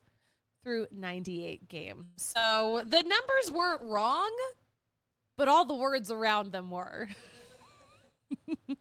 through 98 games. So the numbers weren't wrong, but all the words around them were.